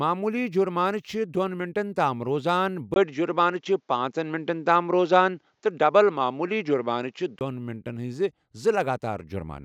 معموٗلی جُرمانہٕ چھِ دوٚن مِنٹَن تام روزان، بٔڑۍ جُرمانہٕ چھِ پانٛژن مِنٹَن تام روزان، تہٕ ڈبل معموٗلی جُرمانہٕ چھِ دوٚن مِنٹَن ہِنٛز زٕ لگاتار جُرمانہٕ۔